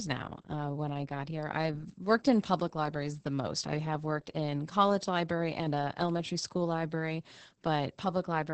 now uh, when I got here. I've worked in public libraries the most. I have worked in college library and a elementary school library, but public library